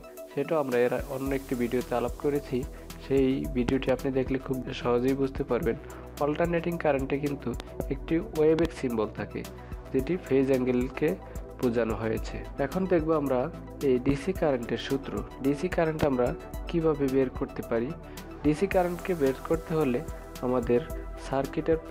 সেটাও আমরা এর অন্য একটি ভিডিওতে আলাপ করেছি সেই ভিডিওটি আপনি দেখলে খুব সহজেই বুঝতে পারবেন অল্টারনেটিং কারেন্টে কিন্তু একটি ওয়েবেক সিম্বল থাকে যেটি ফেজ অ্যাঙ্গেলকে বোঝানো হয়েছে এখন দেখব আমরা এই ডিসি কারেন্টের সূত্র ডিসি কারেন্ট আমরা কিভাবে বের করতে পারি ডিসি কারেন্টকে বের করতে হলে আমাদের সার্কিটের